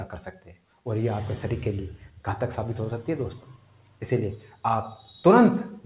कर सकते हैं और ये आपके शरीर के लिए घातक साबित हो सकती है दोस्तों इसीलिए आप तुरंत